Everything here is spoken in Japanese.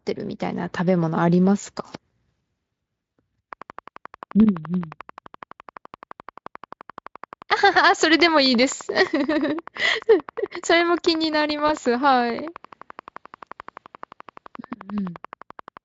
てるみたいな食べ物ありますか うんうん。あ、それでもいいです。それも気になります。はい。うん